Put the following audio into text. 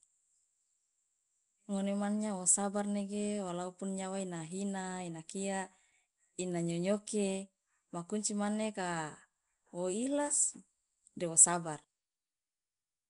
ngone man nyawa wo sabar nege walaupun nyawa ina hina ina kia ina nyonyoke ma kunci mane ka wo ikhlas de wo sabar.